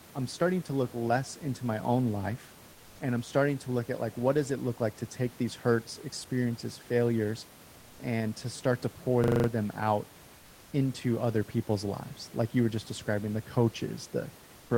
I'm starting to look less into my own life and I'm starting to look at like what does it look like to take these hurts, experiences, failures and to start to pour them out into other people's lives. Like you were just describing the coaches, the for